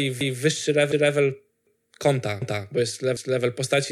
wyższy level konta, bo jest level postaci,